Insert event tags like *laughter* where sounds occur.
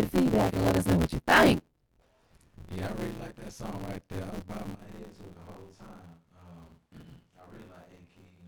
the feedback and let us know what you think. Yeah, I really like that song right there. I was bobbing my head to it the whole time. Um, *clears throat* I really like A Key. You